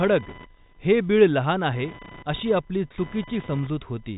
खड्ग, हे बीळ लहान आहे अशी आपली चुकीची समजूत होती.